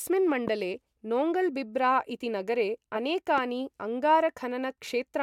अस्मिन् मण्डले नोङ्गल्बिब्रा इति नगरे अनेकानि अङ्गारखननक्षेत्राणि